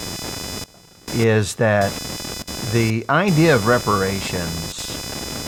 Is that the idea of reparations